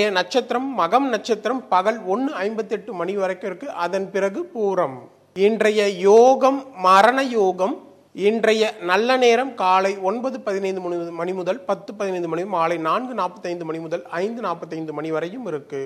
நட்சத்திரம் மகம் நட்சத்திரம் பகல் ஒன்று ஐம்பத்தெட்டு மணி வரைக்கும் இருக்கு அதன் பிறகு பூரம் இன்றைய யோகம் மரண யோகம் இன்றைய நல்ல நேரம் காலை ஒன்பது பதினைந்து மணி மணி முதல் பத்து பதினைந்து மணி மாலை நான்கு நாற்பத்தைந்து மணி முதல் ஐந்து நாற்பத்தைந்து மணி வரையும் இருக்குது